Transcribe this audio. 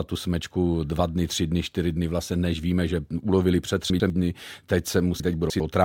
tu smečku dva dny, tři dny, čtyři dny, vlastně než víme, že ulovili před třemi dny, teď se musí, teď budou